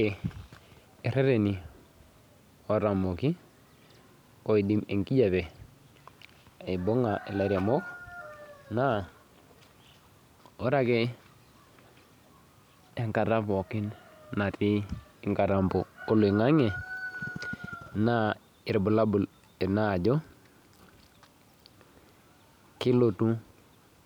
erreteni otamooki oidim enkijape aibung'a ilairemok naa ore ake enkata pookin natii inkatambo oloing'ang'e naa ilbulabul ina ajo kelotu